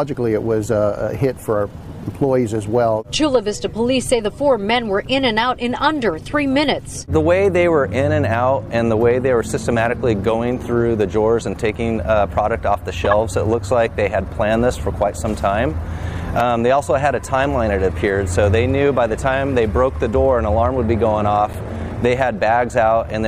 it was a, a hit for our employees as well. Chula Vista police say the four men were in and out in under three minutes. The way they were in and out and the way they were systematically going through the drawers and taking uh, product off the shelves, it looks like they had planned this for quite some time. Um, they also had a timeline, it appeared, so they knew by the time they broke the door, an alarm would be going off they had bags out and they